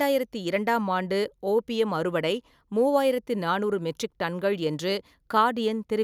இரண்டாயிரத்தி இரண்டாம் ஆண்டு ஓபியம் அறுவடை மூவாயிரத்தி நானூறு மெட்ரிக் டன்கள் என்று கார்டியன்